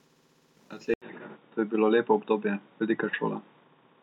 Atletika, to je bilo lepo obdobje, velika šola.